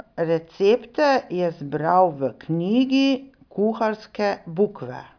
Recepte je zbral v knjigi Kuharske bukve.